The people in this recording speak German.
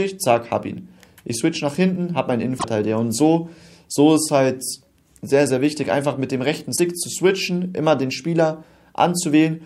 ich, zack, hab ihn. Ich switche nach hinten, hab meinen Innenverteidiger. Und so, so ist halt sehr, sehr wichtig, einfach mit dem rechten Stick zu switchen, immer den Spieler anzuwählen.